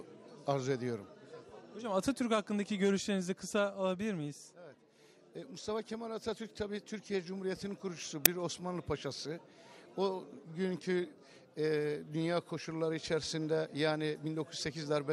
arzu ediyorum. Hocam Atatürk hakkındaki görüşlerinizi kısa alabilir miyiz? Evet. E, Mustafa Kemal Atatürk tabii Türkiye Cumhuriyeti'nin kurucusu, bir Osmanlı paşası. O günkü e, dünya koşulları içerisinde yani 1908